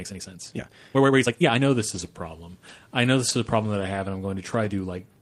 makes any sense. Yeah. Where, where, where he's like, yeah, I know this is a problem. I know this is a problem that I have, and I'm going to try to like